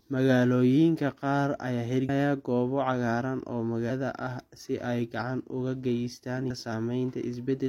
Magaalooyinka qaar ayaa hirgelinaya goobo cagaaran oo magaalada ah si ay gacan uga geystaan saameynta isbeddelka